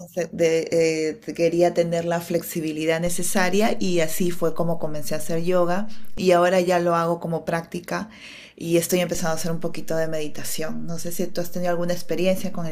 eh, de- eh, quería tener la flexibilidad necesaria y así fue como comencé a hacer yoga y ahora ya lo hago como práctica y estoy empezando a hacer un poquito de meditación. No sé si tú has tenido alguna experiencia con el